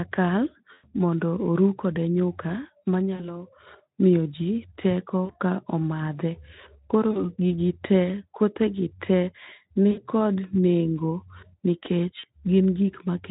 kal mondo orukode nyuka manyalo miyoji teko ka omadhe. Koro gigi te kothegi te nikod nengo, nikech gin gik